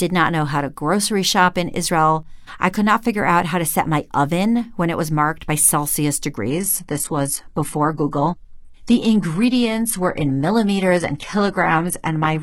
did not know how to grocery shop in Israel. I could not figure out how to set my oven when it was marked by Celsius degrees. This was before Google. The ingredients were in millimeters and kilograms, and my